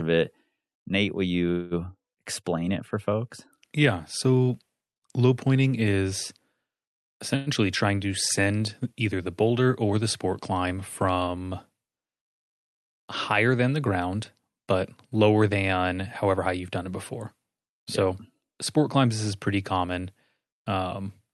of it. Nate, will you explain it for folks? Yeah. So, low pointing is essentially trying to send either the boulder or the sport climb from higher than the ground, but lower than however high you've done it before. So, yep. sport climbs is pretty common, um,